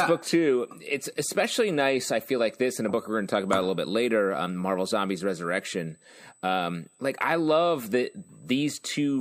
yeah. book too. It's especially nice, I feel like this in a book we're going to talk about a little bit later, um, Marvel Zombies Resurrection. Um, like, I love that these two